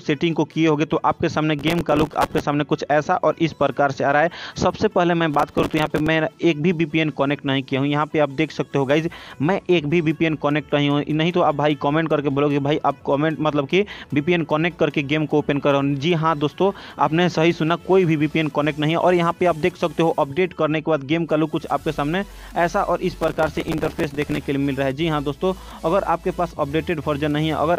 उस सेटिंग को किए होगे तो आपके सामने गेम का लुक आपके सामने कुछ ऐसा और इस प्रकार से आ रहा है सबसे पहले मैं बात करूँ तो यहाँ पे मैं एक भी बी कनेक्ट नहीं किया हूँ यहाँ पे आप देख सकते हो गाइज मैं एक भी वी कनेक्ट नहीं हूँ नहीं तो आप भाई कमेंट करके बोलोगे भाई आप कमेंट मतलब कि वी कनेक्ट करके गेम को ओपन करो जी हाँ दोस्तों आपने सही सुना कोई भी वी कनेक्ट नहीं है और यहाँ पर आप देख सकते हो अपडेट करने के बाद गेम का लुक कुछ आपके सामने ऐसा और इस प्रकार से इंटरफेस देखने के लिए मिल रहा है जी हाँ दोस्तों अगर आपके पास अपडेटेड वर्जन नहीं है अगर